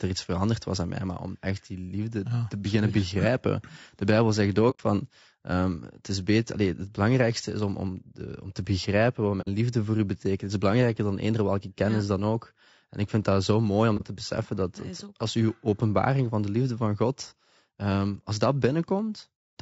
er iets veranderd was aan mij, maar om echt die liefde te beginnen begrijpen. De Bijbel zegt ook van, ehm, het, is beter, allee, het belangrijkste is om, om, de, om te begrijpen wat mijn liefde voor u betekent. Het is belangrijker dan eender welke kennis dan ook. En ik vind dat zo mooi om dat te beseffen, dat, als uw openbaring van de liefde van God, ehm, als dat binnenkomt,